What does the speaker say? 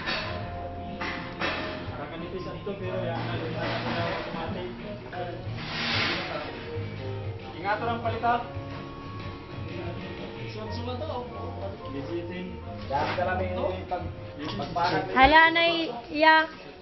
dito pero yan na ano, automatic. Ingato ng palitan. Sunsuman to. Gisitin. Oh. Dahil kalami eh, pag pagparang. Hala na iya.